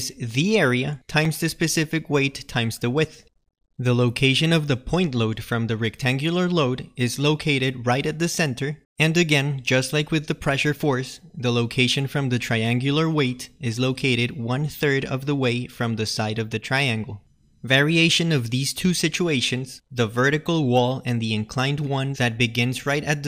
the area times the specific weight times the width. The location of the point load from the rectangular load is located right at the center, and again, just like with the pressure force, the location from the triangular weight is located one third of the way from the side of the triangle. Variation of these two situations, the vertical wall and the inclined one that begins right at the